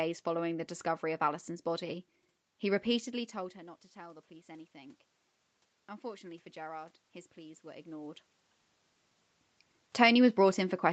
days following the discovery of Alison's body. He repeatedly told her not to tell the police anything. Unfortunately for Gerard, his pleas were ignored. Toni was brought in for